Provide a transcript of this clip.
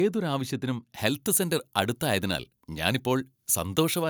ഏതൊരു ആവശ്യത്തിനും health centre അടുത്തായതിനാൽ ഞാൻ ഇപ്പോൾ സന്തോഷവാനാണ്.